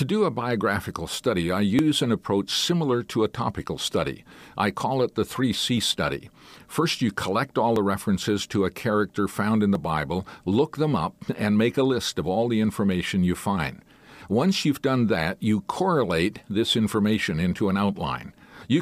do a biographical study, I use an approach similar to a topical study. I call it the 3C study. First, you collect all the references to a character found in the Bible, look them up, and make a list of all the information you find. Once you've done that, you correlate this information into an outline. You